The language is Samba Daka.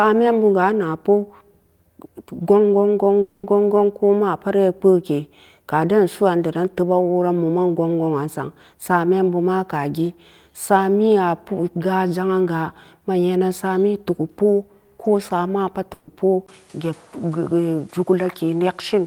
Samembuga anapo gon, gon, gon, gon kampatre kpeke kadensu'an deran teba wora mumar gon, gong'an son samembuma akagen sami'a gajang'an-ga manyeynan sami tugupo ko sa'amaan pot tugupo get jugulake nekshin